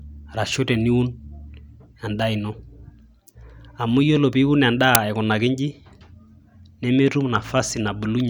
ashu teniun endaa ino. Amu iyiolo piun endaa aikunaki inji nemetum nafasi nabulunyie